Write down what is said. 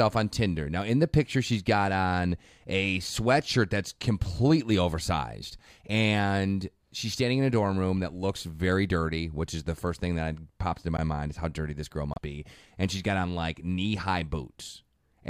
on Tinder. Now, in the picture, she's got on a sweatshirt that's completely oversized. And she's standing in a dorm room that looks very dirty, which is the first thing that pops into my mind is how dirty this girl must be. And she's got on like knee high boots.